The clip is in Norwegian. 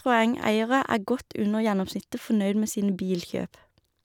Citroën-eiere er godt under gjennomsnittet fornøyd med sine bilkjøp.